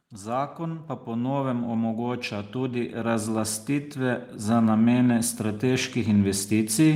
Zakon pa po novem omogoča tudi razlastitve za namene strateških investicij,